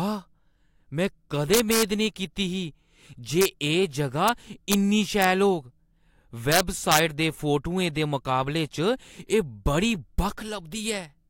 वाह् ! में कदें मेद नेईं कीती ही जे एह् जगह इन्नी शैल होग। वैबसाइट दे फोटुएं दे मकाबले च एह् बड़ी बक्ख लभदी ऐ।